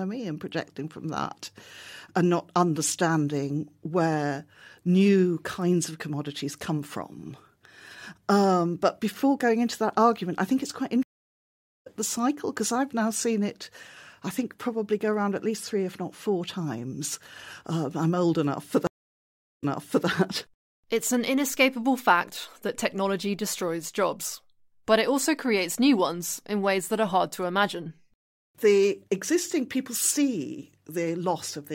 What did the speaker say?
and projecting from that, and not understanding where new kinds of commodities come from um, but before going into that argument, I think it's quite interesting at the cycle because I've now seen it. I think probably go around at least three, if not four times. Um, I'm old enough for that. It's an inescapable fact that technology destroys jobs, but it also creates new ones in ways that are hard to imagine. The existing people see the loss of the